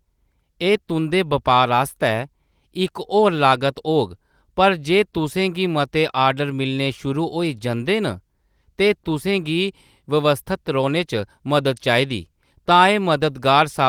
एह्‌‌ तुंʼदे बपार आस्तै इक होर लागत होग पर जे तुसें गी मते ऑर्डर मिलने शुरू होई जंदे न ते तुसें गी व्यवस्थत रौह्‌‌‌ने च मदद चाहिदी, तां एह्‌‌ मददगार